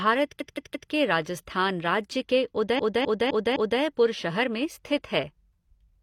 भारत के राजस्थान राज्य के उदयपुर शहर में स्थित है।